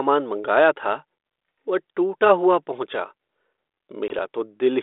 सामान मंगाया था वह टूटा हुआ पहुँचा। मेरा तो दिल